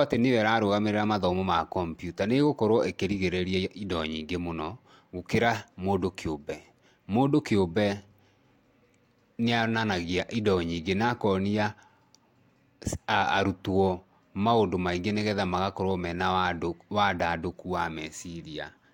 atĩ nĩyo ĩrarũgamĩrĩra kompyuta nĩgũkorwo ĩkĩrigĩrĩria indo nyingĩ mũno gũkĩra mũndũ kĩũmbe ,mũndũ kĩũmbe nĩonanagia indo nyingĩ na akonia arutwo maũndũ maingĩ nigetha makorwo menawandandũku wa meciria.